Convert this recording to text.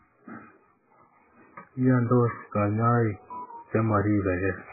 Miandos kanyoiik che moripe kei